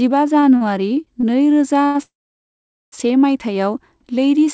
जिबा जानुवारि नै रोजा से माइथायाव लैरि